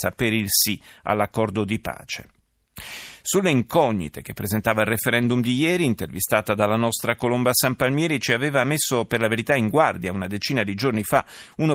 per il sì all'accordo di pace. Sulle incognite che presentava il referendum di ieri, intervistata dalla nostra Colomba San Palmieri, ci aveva messo per la verità in guardia una decina di giorni fa